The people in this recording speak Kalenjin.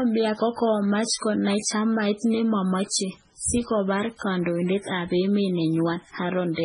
kokomach konan jamait nepomache,"si kopar kandoitet ap emet neywan,"Haron